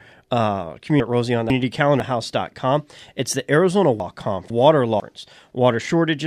uh, community calendar at rosieonthehouse.com. It's the Arizona Water Law Conference water shortages,